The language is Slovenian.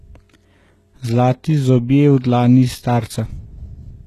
Zlati zobje v dlani starca.